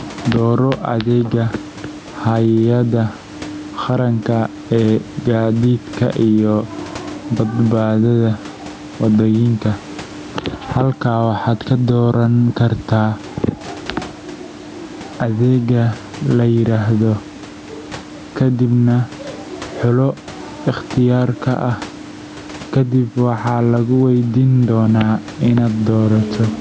dooro adeegga Hay’adda Qaranka ee Gaadiidka iyo Badbaadada Waddooyinka NTSA. Halkaas waxaad ka dooran kartaa adeegga la yiraahdo Driving License ka dibna xulo ikhtiyaarka ah Renew Driving License. Kadib waxaa lagu weydiin doonaa inaad doorato